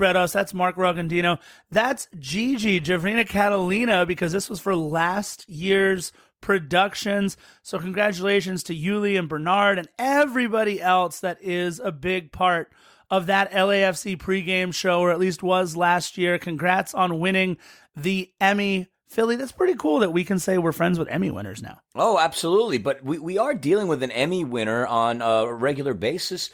Bretos, that's Mark Rogandino, that's Gigi Javrina Catalina, because this was for last year's Productions. So, congratulations to Yuli and Bernard and everybody else that is a big part of that LAFC pregame show, or at least was last year. Congrats on winning the Emmy. Philly, that's pretty cool that we can say we're friends with Emmy winners now. Oh, absolutely. But we, we are dealing with an Emmy winner on a regular basis.